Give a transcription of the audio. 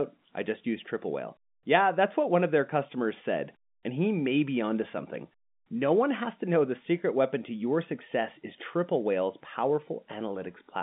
out, I just used Triple Whale. Yeah, that's what one of their customers said, and he may be onto something. No one has to know the secret weapon to your success is Triple Whale's powerful analytics